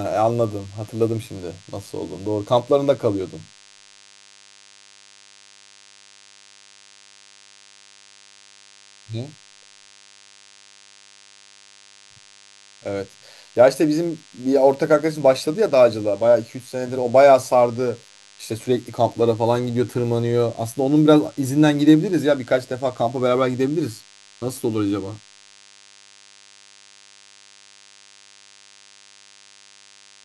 anladım. Hatırladım şimdi nasıl olduğunu. Doğru kamplarında kalıyordun. Hı. Evet. Ya işte bizim bir ortak arkadaşım başladı ya dağcılığa. Bayağı iki üç senedir o bayağı sardı. İşte sürekli kamplara falan gidiyor, tırmanıyor. Aslında onun biraz izinden gidebiliriz ya. Birkaç defa kampa beraber gidebiliriz. Nasıl olur acaba?